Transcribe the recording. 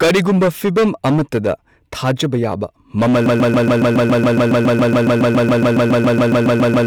ꯀꯔꯤꯒꯨꯝꯕ ꯐꯤꯚꯝ ꯑꯃꯠꯇꯗ, ꯊꯥꯖꯕ ꯌꯥꯕ, ꯃꯃꯜ ꯊꯕꯛ